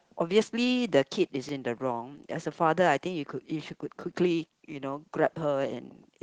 obviously the kid is in the wrong as a father I think you could you should could quickly you know grab her and